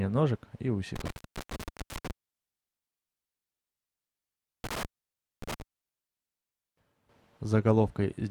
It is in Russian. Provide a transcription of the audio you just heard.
ножек и усиков. За головкой